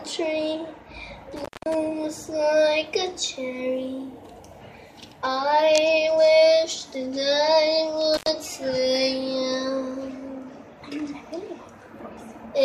tree blooms like a cherry. I wish that I would say um,